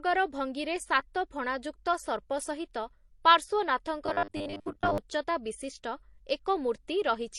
ଭଙ୍ଗୀରେ ସାତ ଫଣାଯୁକ୍ତ ସର୍ପ ସହିତ ପାର୍ଶ୍ୱନାଥଙ୍କର ତିନିଫୁଟ ଉଚ୍ଚତା ବିଶିଷ୍ଟ ଏକ ମୂର୍ତ୍ତି ରହିଛି